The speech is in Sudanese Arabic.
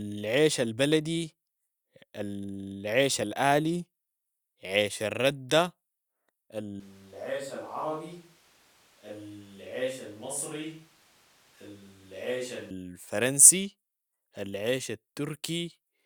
عيش البلدي، ال- عيش الالي، عيش الردة، ال- عيش العربي، ال- عيش المصري، ال- عيش الفرنسي، العيش التركي،